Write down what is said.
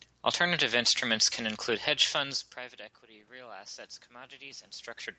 Alternative investments can include hedge funds, private equity, real assets, commodities, and structured